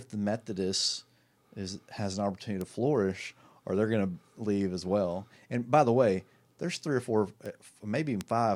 if the Methodists is has an opportunity to flourish, or they're going to leave as well. And by the way, there's three or four, uh, maybe even five